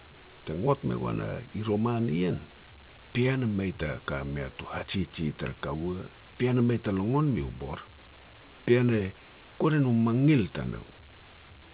Te ngot me goan i roman ien, pean e mei ta ka mea tu hajiji ter kaua, pean mei ta longon meu bor, pean e kuer e no mangil tanou.